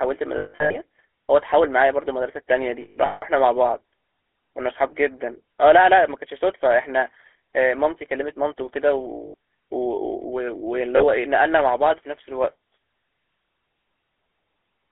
واتحولت لمدرسه تانية هو اتحول معايا برضو المدرسه التانية دي رح- رحنا مع بعض كنا اصحاب جدا اه لا لا ما كانتش صدفه احنا آه، مامتي كلمت مامته وكده و... و... و... واللي هو ايه نقلنا مع بعض في نفس الوقت